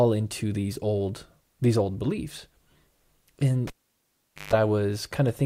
into these old these old beliefs. And I was kind of